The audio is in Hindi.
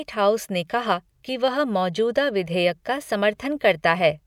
हाउस ने कहा कि वह मौजूदा विधेयक का समर्थन करता है।